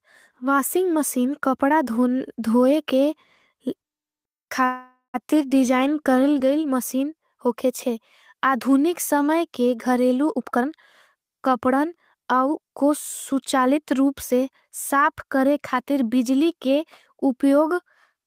Washing machine कपड़ा धोय के खातिर डिजाइन करल गईल मशीन। होके छे अधूनिक समय के घरेलू उपकरन कपड़न अव को सुचालित। रूप से साप करे खातिर बिजली के उपयोग